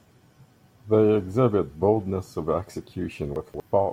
They exhibit boldness of execution with faultless